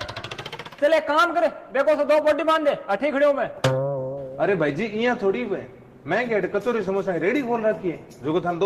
चले काम करे देखो सो दो बॉडी बांध दे अठी खड़े हो मैं अरे भाई जी इया थोड़ी हुए मैं कहते कचोरी समोसा रेडी खोल रखी है जो को थान दो